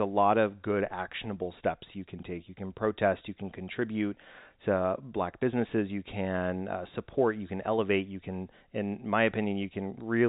a lot of good actionable steps you can take. You can protest, you can contribute to black businesses, you can uh, support, you can elevate, you can, in my opinion, you can really